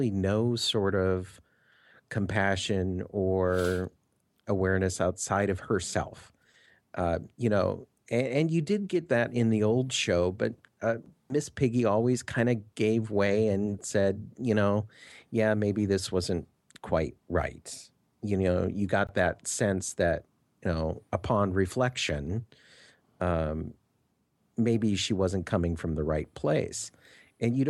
no sort of compassion or awareness outside of herself. Uh, you know, and, and, you did get that in the old show, but uh, Miss Piggy always kind of gave way and said, you know, yeah, maybe this wasn't quite right. You know, you got that sense that, you know, upon reflection, um, maybe she wasn't coming from the right place. And you